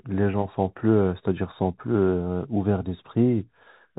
Les gens sont plus, euh, c'est-à-dire sont plus euh, ouverts d'esprit,